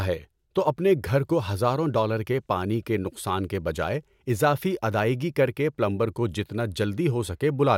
ہے، تو اپنے گھر کو ہزاروں ڈالر کے پانی کے نقصان کے بجائے اضافی ادائیگی کر کے پلمبر کو جتنا جلدی ہو سکے بلا